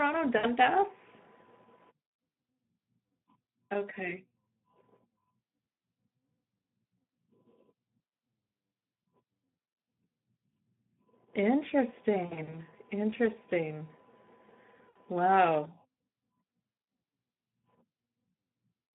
Toronto? Dundas? Okay. Interesting. Interesting. Wow.